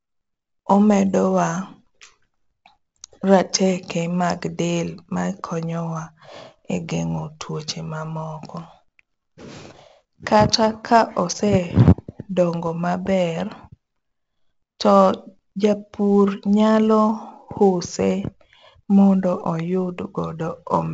omedowa rateke mag del makonyowa e geng'o tuoche mamoko. Kata ka osedongo maber to japur nyalo use mondo oyud godo